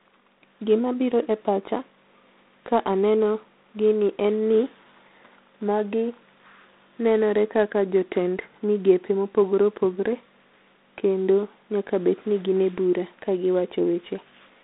Gima biro e pacha ka aneno gini en ni, magi nenore kaka jotend migepe mopogere opogore, kendo nyaka bedni ginie e bura ka giwacho weche